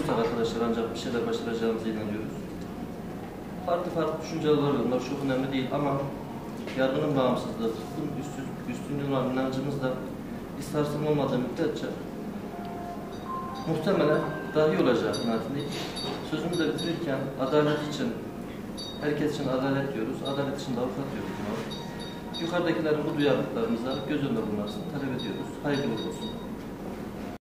arkadaşlar ancak bir şeyler başaracağımıza inanıyoruz. Farklı farklı düşünceler var, çok önemli değil ama yargının bağımsızlığı, hukukun üstün, üstünlüğü olan inancımız da bir sarsılma olmadığı müddetçe muhtemelen dahi olacak inancındayız. Sözümü de bitirirken adalet için, herkes için adalet diyoruz, adalet için de avukat diyoruz. Yukarıdakilerin bu duyarlılıklarımıza göz önünde bulunmasını talep ediyoruz. Hayırlı olsun.